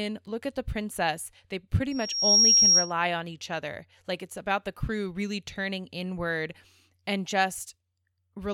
in Look at the Princess, they pretty much only can rely on each other. Like it's about the crew really turning inward and just